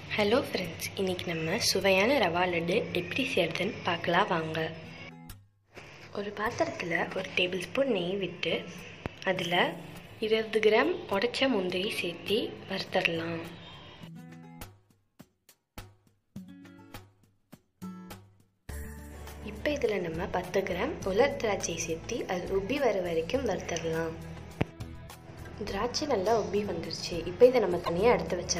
hello friends இன்னைக்கு நம்ம சுவையான ரவா லட்டு எப்படி செய்கிறதுன்னு பார்க்கலாம் வாங்க ஒரு பாத்திரத்தில் ஒரு டேபிள் ஸ்பூன் நெய் விட்டு அதில் இருபது கிராம் உடச்ச முந்திரி சேர்த்து வறுத்தரலாம் இப்போ இதில் நம்ம பத்து கிராம் உலர் திராட்சை சேர்த்து அது உப்பி வர வரைக்கும் வறுத்தரலாம் திராட்சை நல்லா உப்பி வந்துருச்சு இப்போ இதை நம்ம தனியாக எடுத்து